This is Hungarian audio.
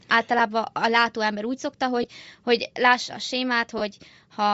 általában a látó ember úgy szokta, hogy, hogy lássa a sémát, hogy ha,